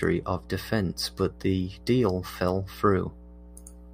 of Defence but the deal fell through.